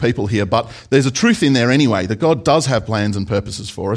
people here, but there's a truth in there anyway that God does have plans and purposes for us.